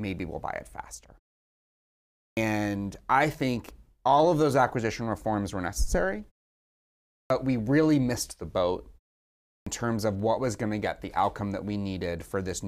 maybe we'll buy it faster. And I think all of those acquisition reforms were necessary, but we really missed the boat in terms of what was going to get the outcome that we needed for this